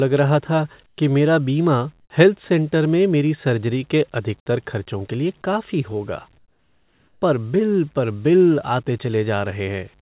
लग रहा था कि मेरा बीमा हेल्थ सेंटर में मेरी सर्जरी के अधिकतर खर्चों के लिए काफी होगा, पर बिल पर बिल आते चले जा रहे हैं